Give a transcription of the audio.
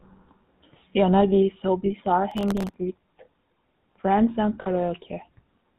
Yanagi's hobbies are hanging with friends and karaoke.